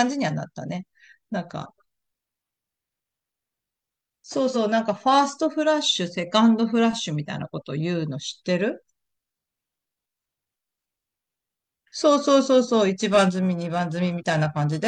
感じにはなったね。なんか、そうそう、なんかファーストフラッシュ、セカンドフラッシュみたいなことを言うの知ってるそうそうそうそう、一番摘み、二番摘みみたいな感じで、